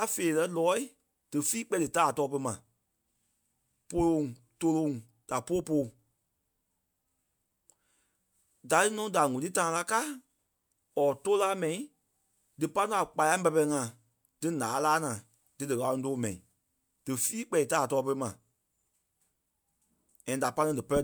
feerɛ lɔɔ̂i dí fii kpɛɛ dí daai tɔɔ pere ma poyoŋ tóloŋ da popo. Da lí nɔ da ŋ̀úrui tãɣa laa kaa or tou láa mɛi dí pa nɔ a kpálaŋ pɛ-pɛlɛɛ ŋai dí laa laa naa dí dí ŋ̀áloŋ tóo mɛi dí fíi kpɛɛ taai tɔɔ pere ma. And da pai nɔ dí pɛlɛ